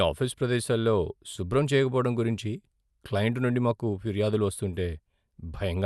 office ప్రదేశాల్లో శుభ్రం చేయకపోవడం గురించి క్లయింట్ నుండి మాకు ఫిర్యాదులు వస్తూంటే భయంగా